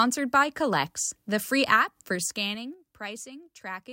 sponsored by Collx, the free app for scanning, pricing, tracking,